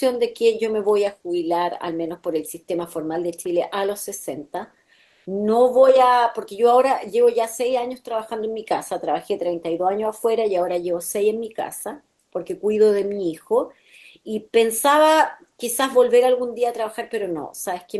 de que yo me voy a jubilar, al menos por el sistema formal de Chile, a los 60. No voy a, porque yo ahora llevo ya 6 años trabajando en mi casa, trabajé 32 años afuera y ahora llevo 6 en mi casa, porque cuido de mi hijo. Y pensaba quizás volver algún día a trabajar, pero no, sabes que